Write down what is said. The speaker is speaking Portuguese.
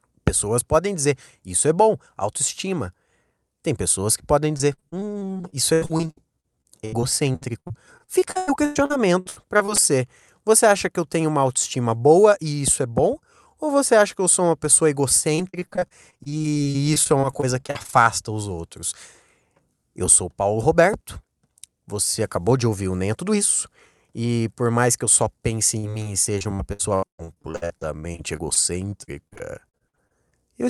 Pessoas podem dizer, isso é bom, autoestima. Tem pessoas que podem dizer, hum, isso é ruim, egocêntrico. Fica aí o questionamento para você. Você acha que eu tenho uma autoestima boa e isso é bom? Ou você acha que eu sou uma pessoa egocêntrica e isso é uma coisa que afasta os outros? Eu sou Paulo Roberto. Você acabou de ouvir o Nem Tudo Isso. E por mais que eu só pense em mim e seja uma pessoa completamente egocêntrica, eu